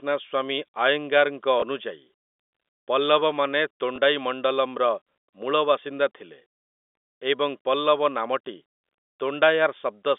କ୍ରିଷ୍ଣାସ୍ୱାମୀ ଆୟେଙ୍ଗାରଙ୍କ ଅନୁଯାୟୀ, ପଲ୍ଲବମାନେ ତୋଣ୍ଡାଇମଣ୍ଡଲମର ମୂଳ ବାସିନ୍ଦା ଥିଲେ ଏବଂ ପଲ୍ଲବ ନାମଟି 'ତୋଣ୍ଡାୟାର' ଶବ୍ଦ